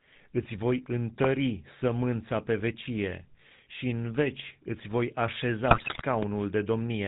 Îți voi întări sămânța pe vecie și în veci îți voi așeza scaunul de domnie.